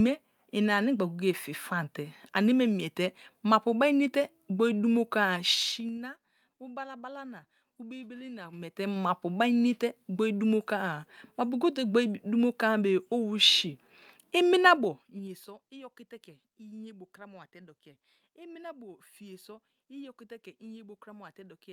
me i ani gba goye goye fi fom te ane me miete mapu baru mate gbon damo lasa a si na bu bala bala na bu belibeli na milte mapu bai une te gbon chimo hoava, mapu gote gbir chime thoa a be ye owu si̱. Iminabo ye so yoki te ke luye bu krama wate dokie, emmina bo faye so̱ i okite ke enye bu trama wa te dokie